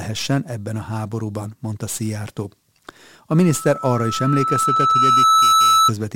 lehessen ebben a háborúban, mondta Szijjártó. A miniszter arra is emlékeztetett, hogy eddig két olyan közvetítési